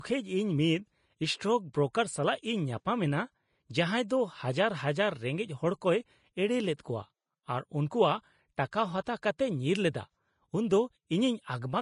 ᱡᱚᱠᱷᱮᱡ ᱤᱧ ᱢᱤᱫ ᱥᱴᱚᱠᱵᱨᱳᱠᱟᱨ ᱥᱟᱞᱟᱜ ᱤᱧ ᱧᱟᱯᱟᱢᱮᱱᱟ ᱡᱟᱡᱟᱸᱭ ᱫᱳ ᱦᱟᱡᱟᱨ ᱦᱟᱡᱟᱨ ᱨᱮᱸᱜᱮᱡ ᱦᱚᱲᱠᱚᱭ ᱮᱲᱮ ᱞᱮᱫ ᱠᱚᱣᱟ ᱟᱨ ᱩᱱᱠᱩᱣᱟᱜ ᱴᱟᱠᱟ ᱦᱟᱛᱟᱣ ᱠᱟᱛᱮᱭ ᱧᱤᱨᱞᱮᱫᱟ, ᱩᱱᱫᱚ ᱤᱧᱤᱧ ᱟᱠᱵᱟᱠ